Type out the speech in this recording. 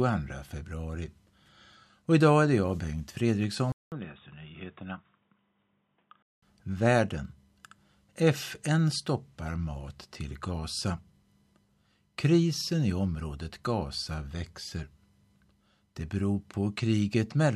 22 februari. Och idag är det jag Bengt Fredriksson som läser nyheterna. Världen. FN stoppar mat till Gaza. Krisen i området Gaza växer. Det beror på kriget mellan